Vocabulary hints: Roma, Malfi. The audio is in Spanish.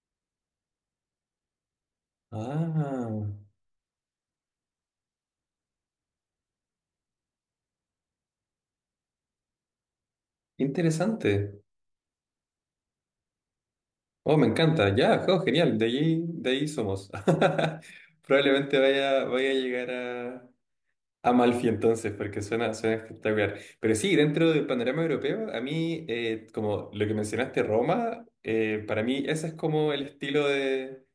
Ah. Interesante. Oh, me encanta. Ya, oh, genial. De allí, de ahí somos. Probablemente vaya, vaya a llegar a, a Malfi entonces, porque suena, suena espectacular. Pero sí, dentro del panorama europeo, a mí, eh, como lo que mencionaste, Roma, eh, para mí ese es como el estilo de